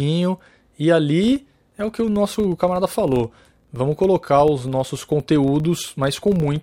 e ali é o que o nosso camarada falou. Vamos colocar os nossos conteúdos, mas com muito